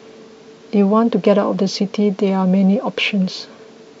if you want to get out of the city there are many options